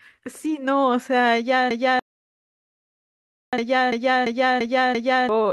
Sí, no, o sea, ya pero